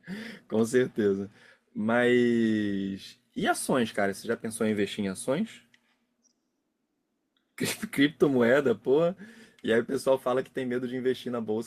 com certeza. Mas. E ações, cara? Você já pensou em investir em ações? Cri- Criptomoeda, porra. E aí o pessoal fala que tem medo de investir na bolsa